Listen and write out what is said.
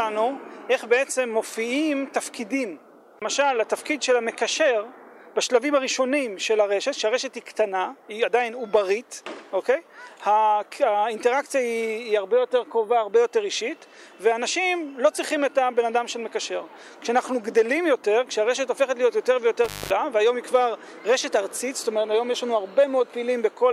לנו איך בעצם מופיעים תפקידים. למשל, התפקיד של המקשר בשלבים הראשונים של הרשת, שהרשת היא קטנה, היא עדיין עוברית, אוקיי? האינטראקציה היא, היא הרבה יותר קרובה, הרבה יותר אישית, ואנשים לא צריכים את הבן אדם שמקשר. כשאנחנו גדלים יותר, כשהרשת הופכת להיות יותר ויותר גדולה, והיום היא כבר רשת ארצית, זאת אומרת היום יש לנו הרבה מאוד פעילים בכל